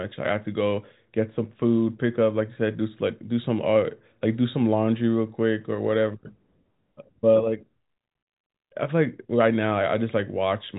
much. I have to go get some food, pick up like you said, do s- like do some art, like do some laundry real quick or whatever. But like I feel like right now I, I just like watch